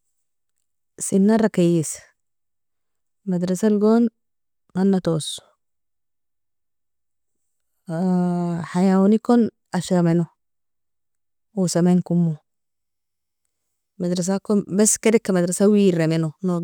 Senara kiies, madrsalgon mana toso hayaonikon ashrameno osamenkomo madrsakon, bas kedeka madrsa werameno